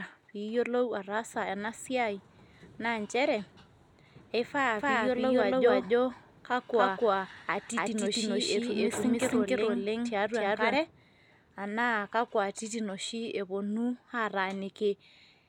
piyiolou ataasa enasiai, naa njere, ifaa piyiolou ajo kakwa atitin oshi etumi isinkirr oleng tiatua enkare, anaa kakwa atitin oshi eponu ataaniki